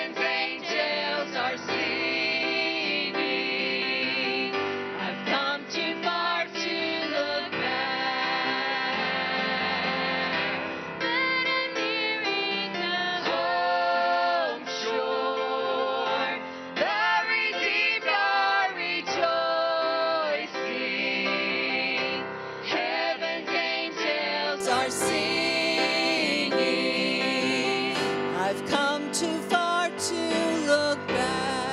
to look back.